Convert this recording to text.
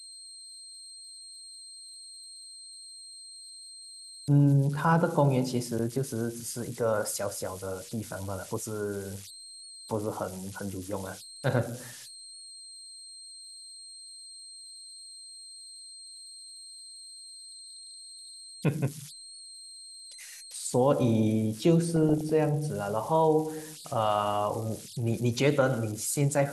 嗯，它的公园其实就是只是一个小小的地方罢了，不是不是很很有用啊。所以就是这样子啊。然后呃，我你你觉得你现在